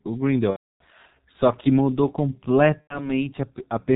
o o Grindelwald. Só que mudou completamente a, a